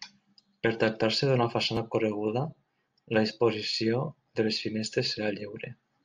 Per tractar-se d'una façana correguda la disposició de les finestres serà lliure.